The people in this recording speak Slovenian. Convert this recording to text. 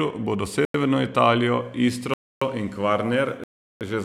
bodo severno Italijo, Istro in Kvarner že